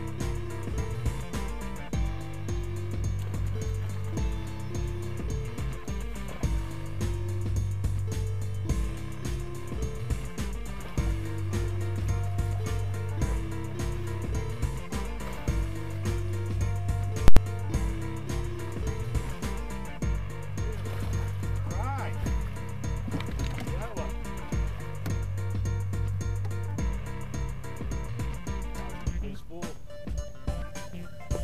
Thank you.